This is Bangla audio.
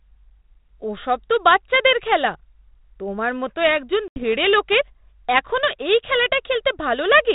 ওসব তো বাচ্চাদের খেলা। তোমার মতো একজন ধেড়ে লোকের এখনো এই খেলাটা খেলতে ভালো লাগে?